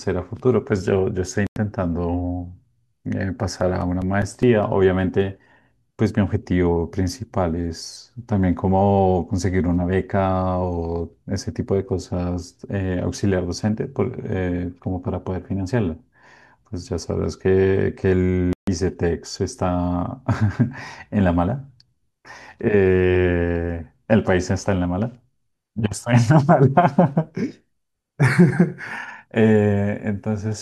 hacer a futuro? Pues yo, yo estoy intentando eh, pasar a una maestría, obviamente pues mi objetivo principal es también como conseguir una beca o ese tipo de cosas, eh, auxiliar docente, por- eh, como para poder financiarla. Pues ya sabes que, que el ICETEX está en la mala. Eh, el país está en la mala. Yo estoy en la mala. Eh, entonces,